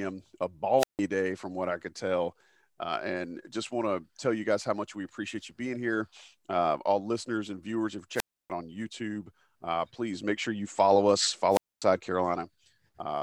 a balmy day from what I could tell. Uh, and just want to tell you guys how much we appreciate you being here. Uh, all listeners and viewers, if you're checking on YouTube, uh, please make sure you follow us, follow Inside Carolina. Uh,